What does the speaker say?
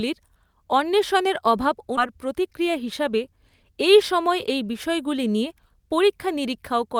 অণ্বেষণের অভাব হওয়ার প্রতিক্রিয়া হিসাবে এই সময়ে এই বিষয়গুলি নিয়ে পরীক্ষা নিরীক্ষাও